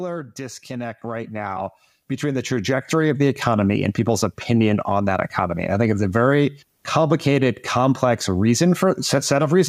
disconnect right now between the trajectory of the economy and people's opinion on that economy. I think it's a very complicated, complex reason for set of reasons